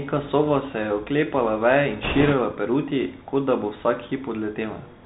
Neka sova se je oklepala veje in širila peruti, kot da bo vsak hip odletela.